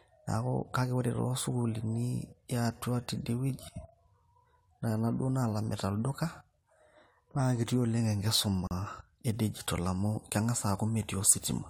Kake ore too sukuulini eetau tidie wueji kuna duo naalamita olduka, naa kiti oleng enkisuma e digital. Amu keng`as aaku metii ositima